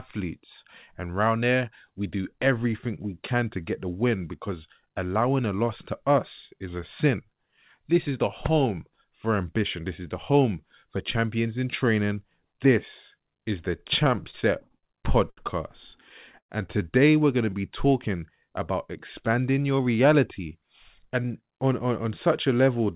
athletes. And round there, we do everything we can to get the win because allowing a loss to us is a sin. This is the home for ambition. This is the home for champions in training. This is the Champ Set podcast. And today we're going to be talking about expanding your reality. And on, on, on such a level